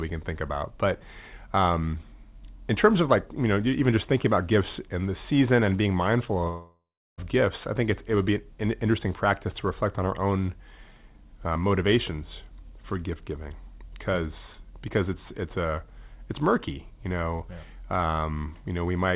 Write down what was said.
we can think about but um, in terms of like you know even just thinking about gifts in the season and being mindful of gifts i think it's it would be an interesting practice to reflect on our own uh, motivations for gift giving because because it's it's a it's murky you know yeah. um, you know we might